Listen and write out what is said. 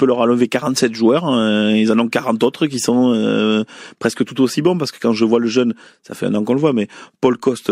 peux leur enlever 47 joueurs. Hein. ils en ont 40 autres qui sont presque tout aussi bons parce que quand je vois le jeune, ça fait un an qu'on le voit, mais Paul Coste